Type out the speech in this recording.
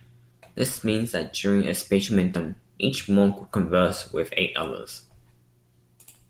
This means that during a "Spatiamentum" each monk will converse with eight others.